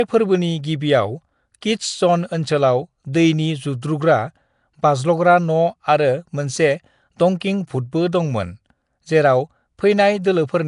फोर्बोनि गिबियाव किड्स ज'न ओनसोलाव दैनि जुद्रुग्रा, बाज्ल'ग्रा न' आरो मोनसे डंकिंग भुतबो दंमोन, जेराव फैनाय दोलोफोरनि